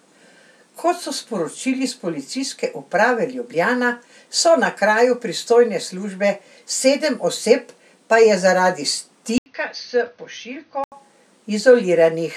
Kot so sporočili s Policijske uprave Ljubljana, so na kraju pristojne službe, sedem oseb pa je zaradi stika s pošiljko izoliranih.